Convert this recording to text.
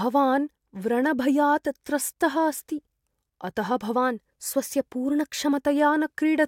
भवान् व्रणभयात् त्रस्तः अस्ति, अतः भवान् स्वस्य पूर्णक्षमतया न क्रीडति